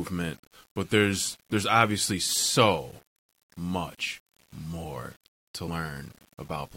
Movement. But there's there's obviously so much more to learn about